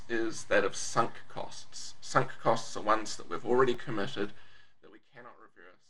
is that of sunk costs. Sunk costs are ones that we've already committed that we cannot reverse.